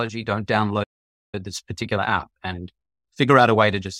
don't download this particular app and figure out a way to just